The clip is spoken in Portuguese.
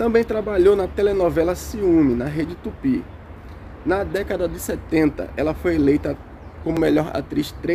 Também trabalhou na telenovela Ciúme, na Rede Tupi. Na década de 70, ela foi eleita como melhor atriz